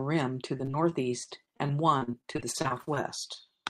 rim to the northeast and one to the southwest.